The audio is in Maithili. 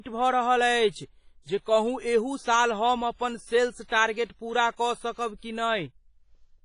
भऽ रहल अछि जे कहूँ एहू साल हम अपन सेल्स टारगेट पूरा कऽ सकब कि नहि ।